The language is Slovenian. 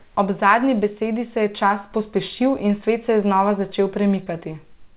Ob zadnji besedi se je čas pospešil in svet se je znova začel premikati.